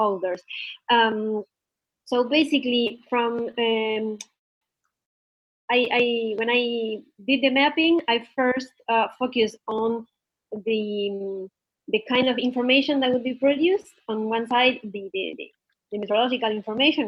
stakeholders. Um, so basically, from um, I, I, when I did the mapping, I first uh, focused on the the kind of information that would be produced on one side, the the, the, the meteorological information